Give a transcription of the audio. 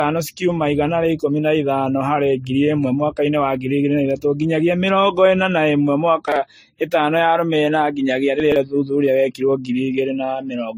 ĩtano cikiuma 115 harĩ ngiri ĩmwe mwaka inĩ wa 2003 nginyagia mĩrongo ĩna na ĩmwe mĩaka ĩtano yarũmĩrĩire na nginyagia rĩrĩa ũthuthuria wekirũo 2022